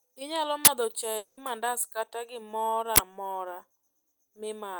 Inyalo madho chai mandas kata gimoramora mi madho